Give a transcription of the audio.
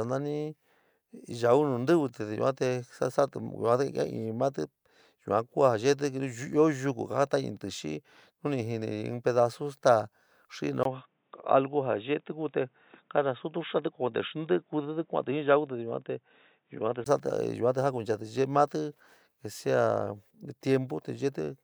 ne yoto no iniwiti yuar te sa saarsati kair niote yuo koo veti io yoko sa kojatoñit xii nu ni ñinito nu in pedoso ñida xii naw alju sa yeete te konartoñu xaat kouti ñenti pli kusiti te te kooti jip yuate, yuote, yuote saoti yuo te jakunchaati yee mati o sea tiempu te yeetí.